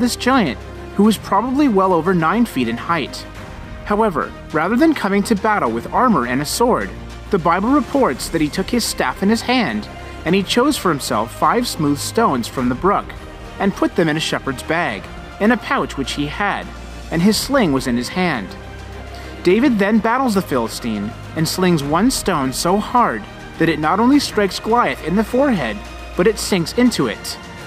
this giant, who was probably well over 9 feet in height. However, rather than coming to battle with armor and a sword, the Bible reports that he took his staff in his hand, and he chose for himself five smooth stones from the brook, and put them in a shepherd's bag, in a pouch which he had, and his sling was in his hand. David then battles the Philistine, and slings one stone so hard that it not only strikes Goliath in the forehead, but it sinks into it.